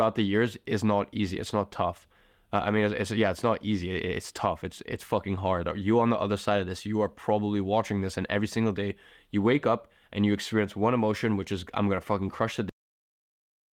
the years is not easy. It's not tough. Uh, I mean, it's, it's, yeah, it's not easy. it's tough. It's it's fucking hard. You on the other side of this, you are probably watching this, and every single day you wake up, and you experience one emotion, which is I'm gonna fucking crush the